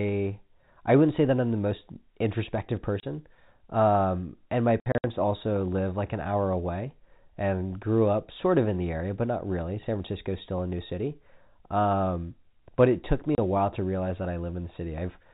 I wouldn't say that I'm the most introspective person. Um, and my parents also live like an hour away and grew up sort of in the area, but not really. San Francisco is still a new city. Um, but it took me a while to realize that I live in the city. I've